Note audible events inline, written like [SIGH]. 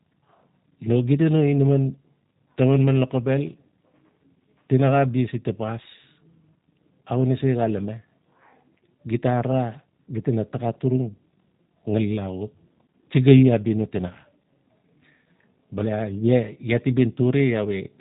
No xida no inaman ta manman lokobel, tinaxa bia se tapas [NOISE] aawe na se xalame. Gita arara gita na taxa turung ngali la xo, tsigai abia no tinaxa [NOISE] bala [HESITATION] iaa ti ben tore iaa we,